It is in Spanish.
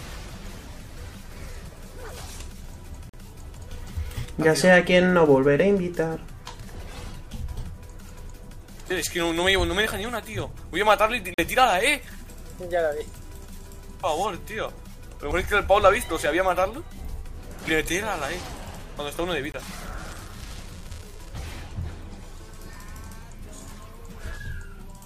Ya sé a quién no volveré a invitar. Es que no, me, no me deja ni una, tío. Voy a matarle y le tira la E. Ya la vi. Por favor, tío. Pero mejor es que el Paul la ha visto, o sea, voy a matarlo y le tira la E. Cuando está uno de vida.